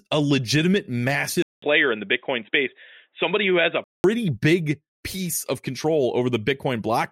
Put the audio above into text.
a legitimate massive player in the Bitcoin space, somebody who has a pretty big piece of control over the Bitcoin blockchain,